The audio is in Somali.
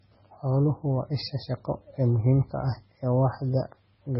Xooluhu waa isha shaqo ee muhiimka ah ee waaxda